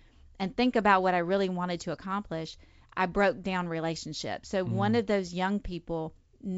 and think about what I really wanted to accomplish, I broke down relationships. So mm. one of those young people